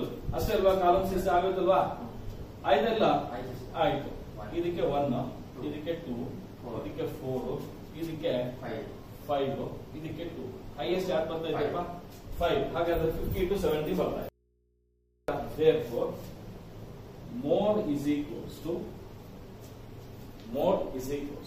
ಅಷ್ಟೇ ಅಲ್ವಾ ಕಾಲಮ್ ಸಿಸ್ ಆಗುತ್ತಲ್ವಾ ಐದಲ್ಲ ಆಯ್ತು ಇದಕ್ಕೆ ಒನ್ ಇದಕ್ಕೆ ಟೂ ಇದಕ್ಕೆ ಫೋರ್ ಇದಕ್ಕೆ ಫೈವ್ ಇದಕ್ಕೆ ಟೂ ಹೈಯೆಸ್ಟ್ ಯಾರು ಬರ್ತಾ ಇದೆಯಪ್ಪ ಫೈವ್ ಹಾಗಾದ್ರೆ ಫಿಫ್ಟಿ ಟು ಸೆವೆಂಟಿ ಬರ್ತಾ there four mode is equals to mode is equals